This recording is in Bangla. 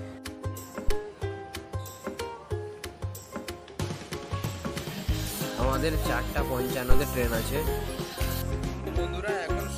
আমাদের চারটা পঞ্চান্নতে ট্রেন আছে বন্ধুরা